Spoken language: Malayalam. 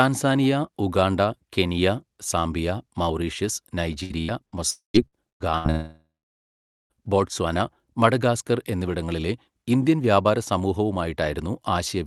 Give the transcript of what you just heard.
Tanzania, Uganda, Kenya, Zambia, Mauritius, Nigeria, Mozambique, Ghana, Botswana, Madagascar എന്നിവിടങ്ങളിലെ ഇന്ത്യൻ വ്യാപാര സമൂഹവുമായിട്ടായിരുന്നു ആശയവിനിമയം.